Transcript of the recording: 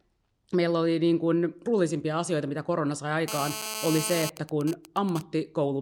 meillä oli niin kuin, surullisimpia asioita, mitä korona sai aikaan, oli se, että kun ammattikoulu